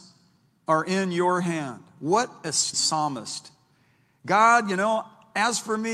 are in your hand. What a statement psalmist. God, you know, as for me,